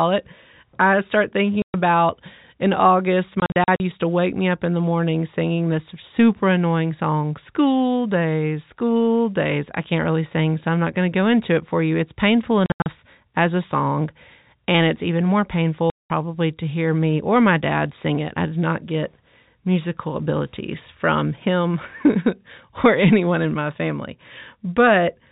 it. I start thinking about in August, my dad used to wake me up in the morning singing this super annoying song, School Days, School Days. I can't really sing, so I'm not going to go into it for you. It's painful enough as a song, and it's even more painful probably to hear me or my dad sing it. I did not get musical abilities from him or anyone in my family. But